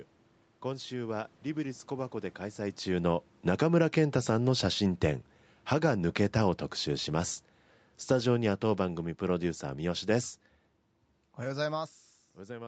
ー今週はリブリス小箱で開催中の中村健太さんの写真展歯が抜けたを特集しますスタジオには当番組プロデューサー三好ですおはようございますおはようございま